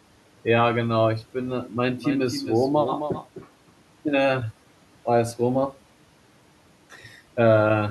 ja, genau, ich bin, mein Team ist Roma, äh, AS Roma. Äh,